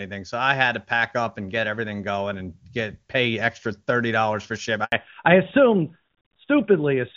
anything. So I had to pack up and get everything going and get pay extra $30 for ship. I, I assumed, stupidly